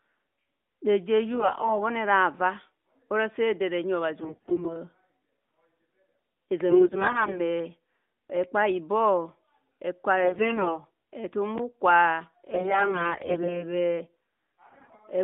reje a hiyubha hobhonda va ora sa ehera ezam hozaam ara ame ekpai ibo ekwa bheven ethum bhukwa eyenga ebheebhee